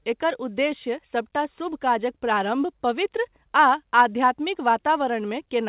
एकर उद्देश्य सभटा शुभ काजक प्रारम्भ पवित्र आ आध्यात्मिक वातावरणमे कयनाय